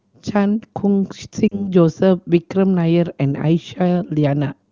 Chan Khun Sing Joseph Vikram Nair and Aisyah Lyana